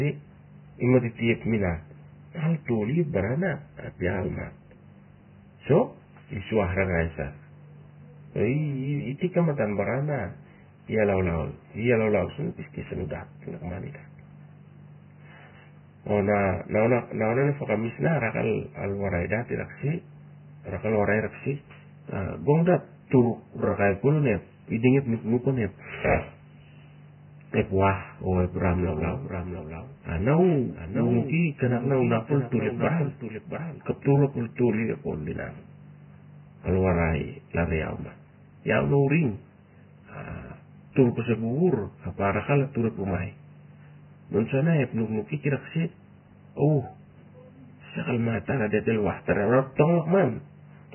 i matiti ep minat. Na al tul i ep baran na ap al mat, ap i suah rangai sa. I tik kamatan baran na i a laulau ep keskes anun dat i ting an lakman i dah. Na ona idah ep fakamis na a rakal warai dat rakseh. Gong dat tur rarakai kud oni ding ep nuknuk on ep wah o onep rum laulau. "Na u nuki kanak na u nap ol tol ep barana kap tur ap ol ol tol i ap ol inan. Al warai i lar lau. iau na uring natur pas ep wawar ap a ruk al atur ep rumai. ep nuknukik i rak seh oh sak al matur ah sak diat el wah tar iau ah. Tong